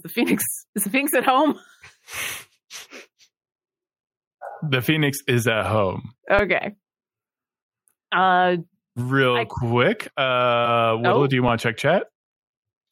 the Phoenix is the Phoenix at home? the Phoenix is at home. Okay. Uh real I, quick. Uh Willow, oh. do you want to check chat?